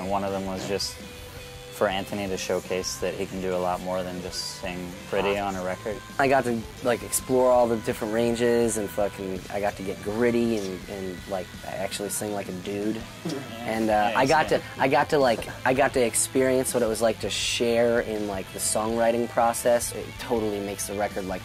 and one of them was just for Anthony to showcase that he can do a lot more than just sing pretty on a record. I got to like explore all the different ranges and fucking I got to get gritty and, and like actually sing like a dude. And uh, I got to I got to like I got to experience what it was like to share in like the songwriting process. It totally makes the record like